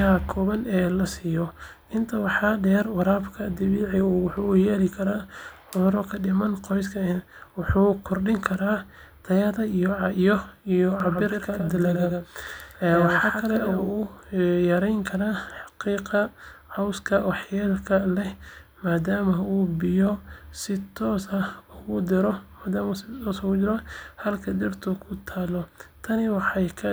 biyaha kooban ee la siiyo. Intaa waxaa dheer, waraabka dhibicda wuxuu yareeyaa cudurrada ka dhasha qoyaan badan, wuxuuna kordhiyaa tayada iyo cabbirka dalagga. Waxaa kale oo uu yaraynayaa xiiqda cawska waxyeelada leh maadaama uu biyo si toos ah ugu diro halka dhirtu ku taal. Tani waxay ka